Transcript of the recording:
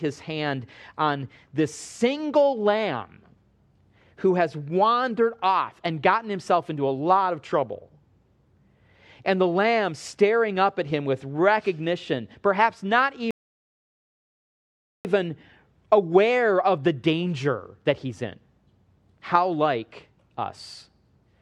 his hand on this single lamb who has wandered off and gotten himself into a lot of trouble. And the lamb staring up at him with recognition, perhaps not even aware of the danger that he's in. How like us